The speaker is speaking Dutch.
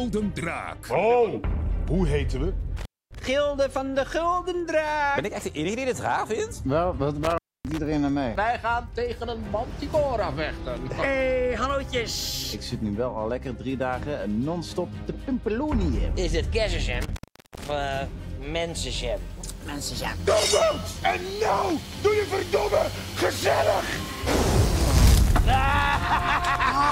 Gulden Draak. Oh, hoe heten we? gilde van de Gulden Draak. Ben ik echt de enige die dit raar vindt? Wel, iedereen naar mij? Wij gaan tegen een Manticora vechten. Hé, hey, hallootjes. Ik zit nu wel al lekker drie dagen non-stop te in. Is dit kersenjam uh, eh, mensenjam? Mensenjam. En nou doe je verdomme gezellig!